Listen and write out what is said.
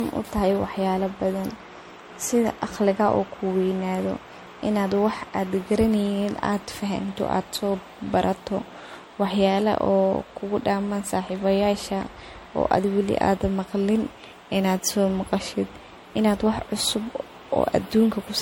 utahay wax bdan sida aqliga ii kuweynayo oo wax badan fahanto waxyalo oo kugudaman saxibada oo wali ad maqlin ad maqasho inad wax cusub oo adunka